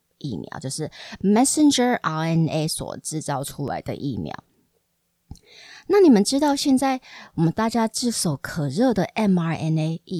疫苗，就是 Messenger RNA 所制造出来的疫苗。那你们知道，现在我们大家炙手可热的 mRNA 疫